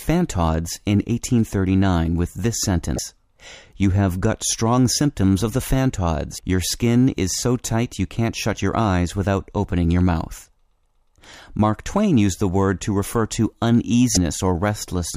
fantods in 1839 with this sentence You have got strong symptoms of the fantods. Your skin is so tight you can't shut your eyes without opening your mouth. Mark Twain used the word to refer to uneasiness or restlessness,